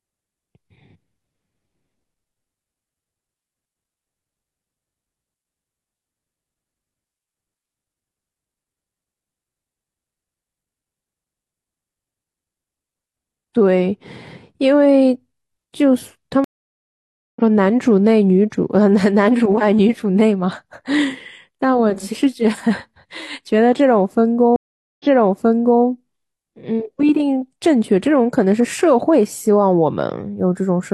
对，因为就是他们说男主内女主，呃，男男主外女主内嘛。但我嗯其实觉 得觉得这种分工，嗯，不一定正确。这种可能是社会希望我们有这种社